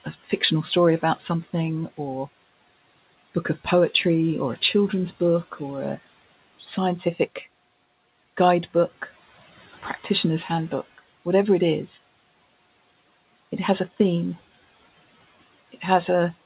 a fictional story about something, or book of poetry, or a children's book, or a scientific guidebook, a practitioner's handbook, whatever it is, it has a theme it has a